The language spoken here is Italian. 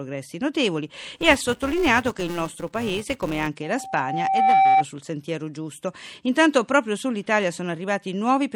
progressi notevoli e ha sottolineato che il nostro paese, come anche la Spagna, è davvero sul sentiero giusto. Intanto proprio sull'Italia sono arrivati nuovi